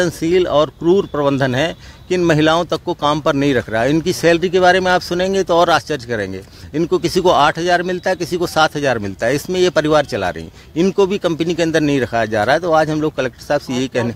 असंवेदनशील और क्रूर प्रबंधन है कि इन महिलाओं तक को काम पर नहीं रख रहा है इनकी सैलरी के बारे में आप सुनेंगे तो और आश्चर्य करेंगे इनको किसी को आठ हज़ार मिलता है किसी को सात हज़ार मिलता है इसमें ये परिवार चला रही इनको भी कंपनी के अंदर नहीं रखा जा रहा है तो आज हम लोग कलेक्टर साहब से यही